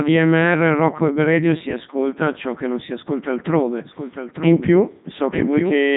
ADMR Rock Web Radio si ascolta ciò che non si ascolta altrove e in più so che voi che